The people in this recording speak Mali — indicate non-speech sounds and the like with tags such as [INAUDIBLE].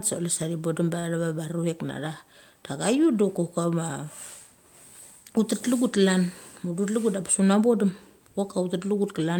sa chule sa thi bodum ba tha va ma ruchavek na tha. Dek ithut do [UNINTELLIGIBLE] ut tet legut klan [UNINTELLIGIBLE] a bes unecha bongem kok ka ut tet legut klan